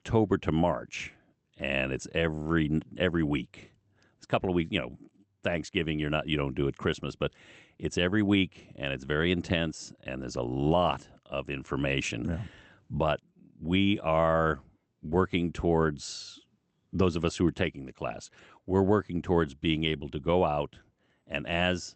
October to March, and it's every every week. It's a couple of weeks, you know, Thanksgiving, you're not you don't do it Christmas, but it's every week and it's very intense and there's a lot of information. Yeah. But we are working towards those of us who are taking the class. We're working towards being able to go out and as